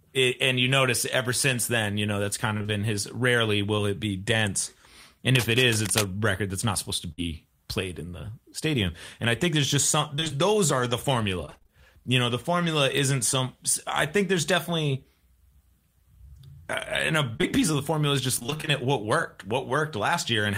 It, and you notice ever since then, you know, that's kind of been his rarely will it be dense. And if it is, it's a record that's not supposed to be played in the stadium. And I think there's just some, there's, those are the formula. You know, the formula isn't some, I think there's definitely, uh, and a big piece of the formula is just looking at what worked, what worked last year, and